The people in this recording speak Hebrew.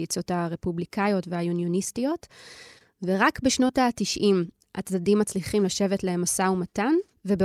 המיליציות הרפובליקאיות והיוניוניסטיות. ורק בשנות ה-90 הצדדים מצליחים לשבת למשא ומתן,